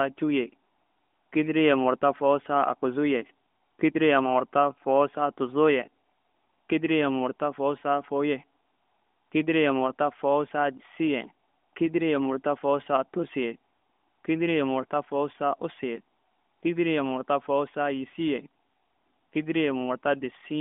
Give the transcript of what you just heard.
cûu ye, kîdiri ye murta fôu saa aguzuu ye, kîdiri ye murta fôu saa tuzoo ye, kîdiri ye murta fôu saa fôu ye, kîdiri ye murta fôu saa disii ye, kîdiri ye murta fôu saa tûrusu ye, kîdiri ye murta fôu saa ussu ye, kîdiri ye murta fôu saa yîsii ye, kîdiri ye murta disii.